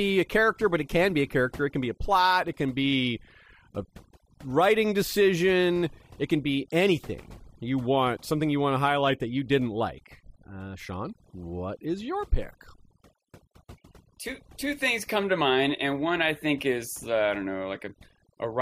be a character, but it can be a character. It can be a plot. It can be a writing decision. It can be anything you want. Something you want to highlight that you didn't like. Uh, Sean, what is your pick? Two two things come to mind, and one I think is uh, I don't know like a a